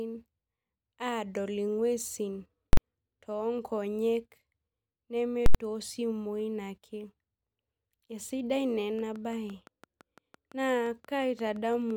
adol ngwesi tonkonyek namaa tosimui ake esidia na enabae nakaitadamu